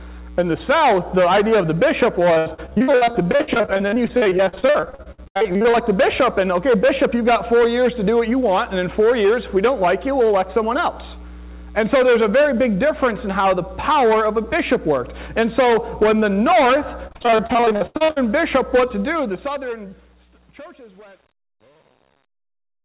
In the South, the idea of the bishop was, you elect the bishop, and then you say, yes, sir. Right? You elect the bishop, and okay, bishop, you've got four years to do what you want, and in four years, if we don't like you, we'll elect someone else. And so there's a very big difference in how the power of a bishop worked. And so when the North started telling a Southern bishop what to do, the Southern churches went, Oh, you don't tell a